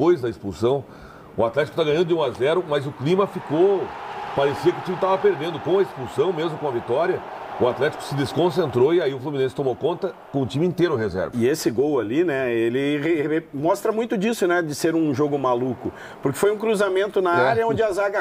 da expulsão, o Atlético está ganhando de 1 a 0 mas o clima ficou. Parecia que o time estava perdendo com a expulsão, mesmo com a vitória. O Atlético se desconcentrou e aí o Fluminense tomou conta com o time inteiro reserva. E esse gol ali, né, ele mostra muito disso, né, de ser um jogo maluco. Porque foi um cruzamento na é. área onde a zaga